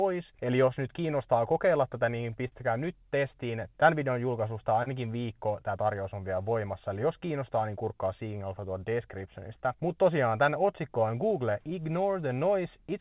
pois. Eli jos nyt kiinnostaa kokeilla tätä, tota niin pistäkää nyt testiin. Tämän videon julkaisusta ainakin viikko tämä tarjous on vielä voimassa. Eli jos kiinnostaa, niin kurkkaa Seeing Alpha tuon descriptionista. Mutta tosiaan, tämän otsikko on Google Ignore the noise, its